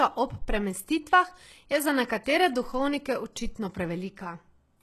ob premestitvah je za nekatere duhovnike očitno prevelika.